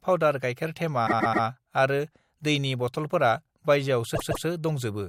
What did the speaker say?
powder गायखेर थेमा आरो दैनि बथलफोरा बायजोआवसो दंजोबो